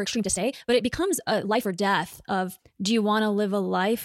extreme to say, but it becomes a life or death of do you want to live a life